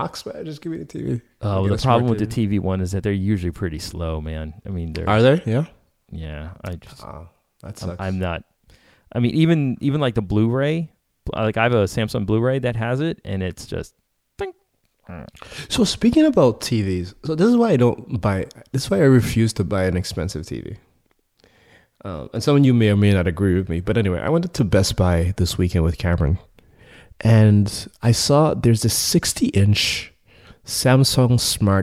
box, man. Just give me the TV. Oh, uh, well, the problem with the TV one is that they're usually pretty slow, man. I mean, they're. Are they? Yeah. Yeah. I just. Oh, that sucks. I'm, I'm not. I mean, even even like the Blu ray, like I have a Samsung Blu-ray that has it, and it's just so speaking about TVs, so this is why I don't buy. This is why I refuse to buy an expensive TV. Um, and some of you may or may not agree with me, but anyway, I went to Best Buy this weekend with Cameron, and I saw there's this 60 inch Samsung Smart